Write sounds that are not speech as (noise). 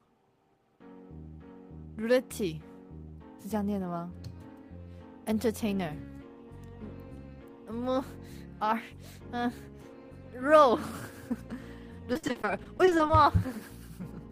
r e l i t e 是这样念的吗？entertainer. M uh, (laughs) (laughs) R 嗯、呃，肉，Lucifer，为什么